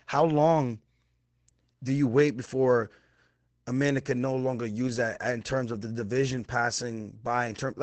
how long do you wait before Amanda can no longer use that in terms of the division passing by? In terms,